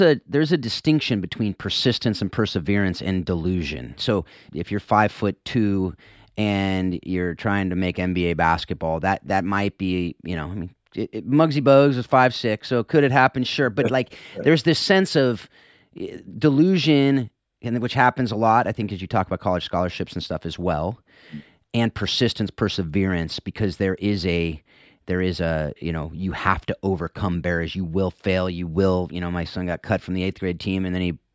a there's a distinction between persistence and perseverance and delusion. So if you're five foot two and you're trying to make NBA basketball, that that might be, you know, I mean, it, it, Muggsy Bogues was five six, so could it happen? Sure, but like there's this sense of eh, delusion, and which happens a lot, I think, as you talk about college scholarships and stuff as well, and persistence, perseverance, because there is a there is a you know you have to overcome barriers you will fail you will you know my son got cut from the eighth grade team and then he